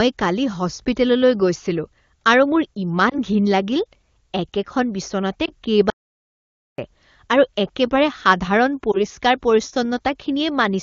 কালি হস্পিটেললৈ গৈছিলোঁ আৰু মোৰ ইমান ঘিণ লাগিল। একেখন বিচনাতে কেইবাজনো আছে আৰু একেবাৰে সাধাৰণ পৰিষ্কাৰ পৰিচ্ছন্নতাখিনিয়েই মানি